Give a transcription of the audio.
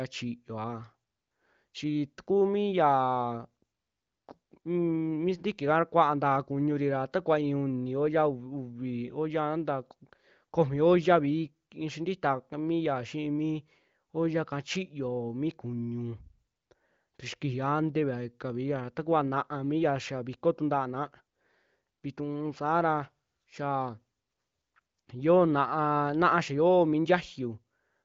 chiyoa, chi ta kuu mi yaaa unmm mi sintiki kara kuaa ntaa kuñuri ra taa kuva i'i uni olla, ya uvi olla a ntaa komi olla vi i'in xintita mi yaa xii mi ollaka chiyoo mi kuñu, ta xa kiji anteva kavi ya ta kuva na'a miya xaa mi viko tuntaana vituu saara xiaa xio na'a, naa xia yo'o mi ntiayu